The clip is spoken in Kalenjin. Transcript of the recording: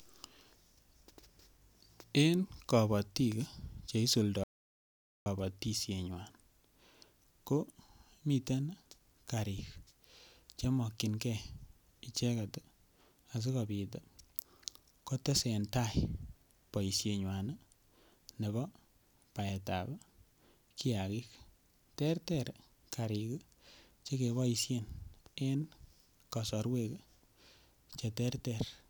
En kapatik cheisuldaen boisienyuan, komiten karik chemokienge asiko sundaen boisiet nyuan nebo baetab kiagik. Terter karik ih chekiboisien en kasaruek cheterter